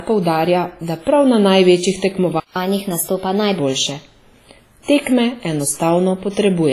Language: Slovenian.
poudarja, da prav na največjih tekmovanjih nastopa najboljše: "Tekme enostavno potrebujem.